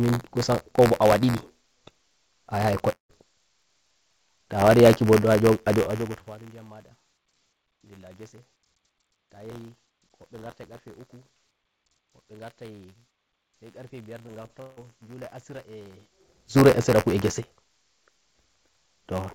"min kusan ko" awa ndi ndia yahai koddeta wari yaki mbo ndo a jogoto fandu ndiyam madandilla geseto nyahi ngombe ngartai karfe ukungombe ngartai sai karfe biyar nda ngartawuro njula asira eh zura asira fu eh ngeseto